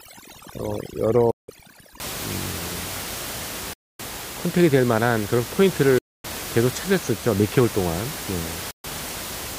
어, 여러 음, 컨택이 될 만한 그런 포인트를 계속 찾았었죠. 몇 개월 동안. 네.